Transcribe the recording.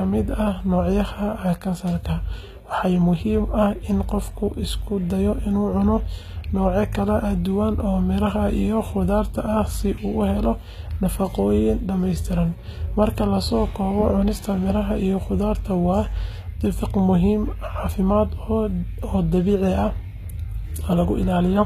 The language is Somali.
mid ah noocyada kansarka. Waxaa muhiim ah in qofku isku dayo inuu cuno noocyo kala duwan oo miraha iyo khudaarta ah si uu u helo nafaqooyin dhameystiran. Marka la soo koobo, cunista miraha iyo khudaarta waa dariiq caafimaad oo dabiici ah oo lagu ilaaliyo